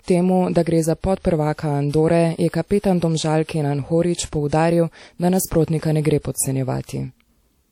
temu, da gre za podprvaka Andore, je kapetan Domžal Kenan Horić poudaril, da nasprotnika ne gre podcenjevati.